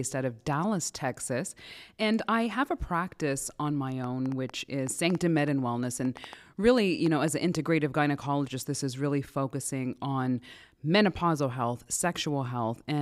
out of Dallas, Texas, and I have a practice on my own, which is Sanctum Med and Wellness. And really, you know, as an integrative gynecologist, this is really focusing on menopausal health, sexual health, and